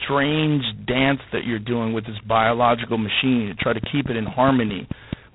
strange dance that you're doing with this biological machine to try to keep it in harmony